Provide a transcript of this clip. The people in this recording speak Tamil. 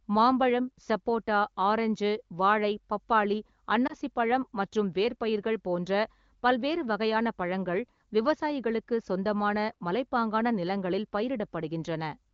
மாம்பழம், சப்போட்டா, ஆரஞ்சு, வாழை, பப்பாளி, அன்னாசிப்பழம் மற்றும் வேர்ப்பயிர்கள் போன்ற பல்வேறு வகையான பழங்கள் விவசாயிகளுக்குச் சொந்தமான மலைப்பாங்கான நிலங்களில் பயிரிடப்படுகின்றன.